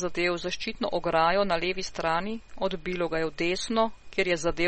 zadel v zaščitno ograjo na levi strani, odbilo ga je v desno, kjer je zadel